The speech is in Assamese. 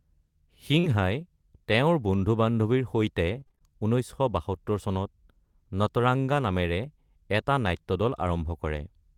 সিংহাই তেওঁৰ বন্ধু-বান্ধৱীৰ সৈতে ১৯৭২ চনত "নটৰাংগা" নামেৰে এটা নাট্যদল আৰম্ভ কৰে।